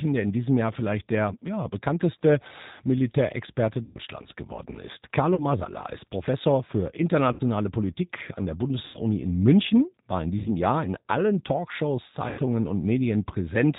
der in diesem Jahr vielleicht der ja, bekannteste Militärexperte Deutschlands geworden ist. Carlo Masala ist Professor für internationale Politik an der Bundeswehr-Uni in München war in diesem Jahr in allen Talkshows, Zeitungen und Medien präsent,